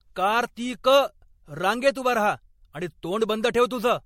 कार्तिक! रांगेत उभा राहा आणि तोंड बंद ठेव तुझं.